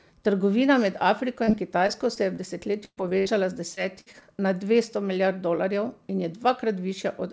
Trgovina med Afriko in Kitajsko se je v desetletju povečala z desetih na dvesto milijard dolarjev in je dvakrat višja od